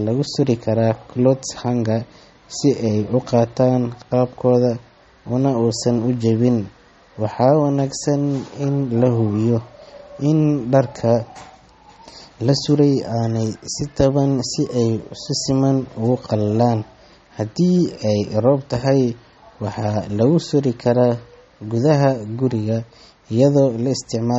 lagu suri karaa clothes hanger si ay u qaataan qaabkooda unausan u jabin. Waxaa wanaagsan in la hubiyo in dharka la suray aanay is taaban si ay si siman ugu qalalaan. Haddii ay roob tahay, waxaa lagu suri karaa gudaha guriga iyadoo la isticmaalayo